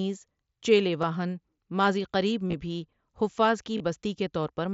نیز چیلے واہن ماضی قریب میں بھی حفاظ کی بستی کے طور پر